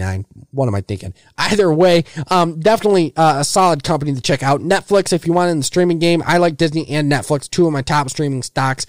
What am I thinking? Either way, um, definitely uh, a solid company to check out. Netflix, if you want in the streaming game, I like Disney and Netflix, two of my top streaming stocks.